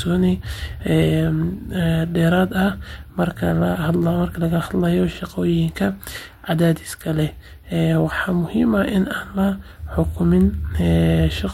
kalsooni dheeraad ah marka laga hadlayo shaqooyin cadaadis leh. Waxa muhiim ah in aan la xukum